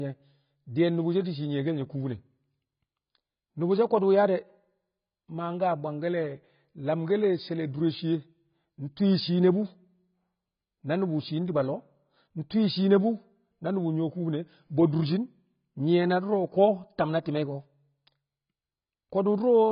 nye̱ diyen nu̱bu̱ she̱ di̱ shi̱ nyɪye̱ke̱l nye̱ kubine nu̱bu̱ she̱ ko̱du̱ nyaa de̱ maan ka bwangke̱l lamke̱l le̱ she̱l le̱ dure shiye ntwi̱ shiine bu̱ na nu̱bu̱ shii di̱b lo̱o̱ ntwi̱ shiine bʉ na nu̱bu̱ nyu̱wo̱ kubine bo̱ dur she̱ nyi̱ye̱ na du̱ro̱ ko̱ tam na ti̱me̱ ko̱, ko̱du̱ du̱ro̱